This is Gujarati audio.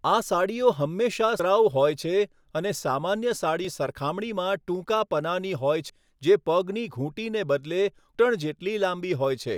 આ સાડીઓ હંમેશાં સુતરાઉ હોય છે અને સામાન્ય સાડીઓની સરખામણીમાં ટૂંકા પનાની હોય જે પગની ઘૂંટીને બદલે ઘૂંટણ જેટલી લાંબી હોય છે.